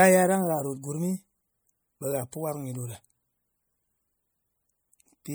yal ɗang gha ròt gurmɨ ɓe gha pi warng nyɨ ɗo ɗa. Mpì